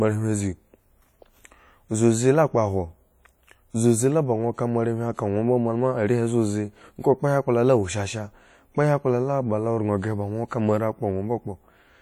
moarehwin azi ziuzi la kpahwon ziuzi la ba dwoka moarehwin ka ŋwo bo moa lu ma are hi ziuzi nga kpo yakpla la wo shasha kpo yakpla la bo ranghre ba nwo ka moare kpo ba ŋwo mbo kpo